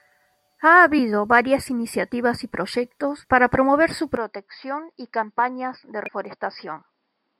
Ha habido varias iniciativas y proyectos para promover su protección y campañas de reforestación.